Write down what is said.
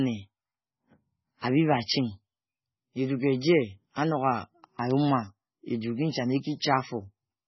nne. A bhib aching. Eruk eje, a nog a yuma. eruk nchane eki cha afo